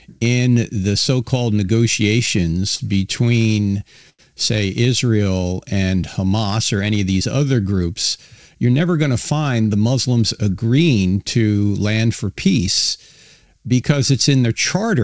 in the so called negotiations between, say, Israel and Hamas or any of these other groups you're never going to find the Muslims agreeing to land for peace because it's in their charter.